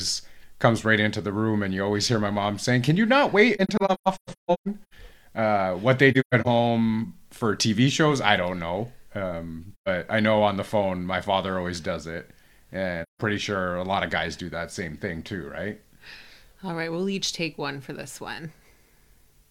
comes right into the room. And you always hear my mom saying, Can you not wait until I'm off the phone? Uh, what they do at home for TV shows, I don't know. Um, but I know on the phone, my father always does it. And pretty sure a lot of guys do that same thing too, right? All right, we'll each take one for this one.